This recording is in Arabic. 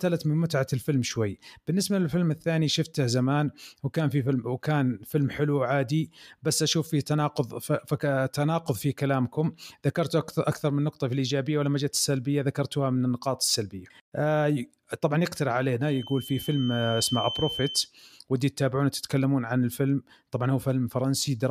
قتلت من متعه الفيلم شوي بالنسبه للفيلم الثاني شفته زمان وكان في فيلم وكان فيلم حلو عادي بس اشوف فيه تناقض تناقض في كلامكم ذكرت اكثر من نقطه في الايجابيه ولما جت السلبيه ذكرتها من النقاط السلبيه سلبيه آه، طبعا يقترح علينا يقول في فيلم آه، اسمه ابروفيت ودي تتابعونه تتكلمون عن الفيلم طبعا هو فيلم فرنسي